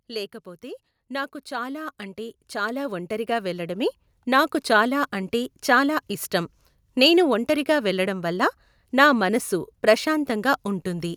లేకపోతే నాకు చాలా అంటే చాలా ఒంటరిగా వెళ్ళడమే నాకు చాలా అంటే చాలా ఇష్టం. నేను ఒంటరిగా వెళ్లటం వల్ల నా మనసు ప్రశాంతంగా ఉంటుంది.